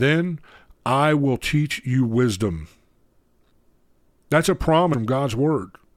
then I will teach you wisdom. That's a promise from God's word.